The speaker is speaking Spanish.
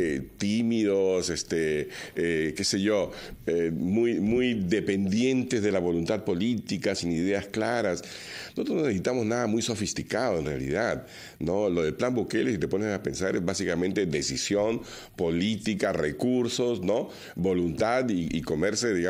tímidos, este, eh, qué sé yo, eh, muy, muy dependientes de la voluntad política, sin ideas claras. Nosotros no necesitamos nada muy sofisticado en realidad. ¿no? Lo del plan Bukele, si te pones a pensar, es básicamente decisión, política, recursos, ¿no? voluntad y, y comercio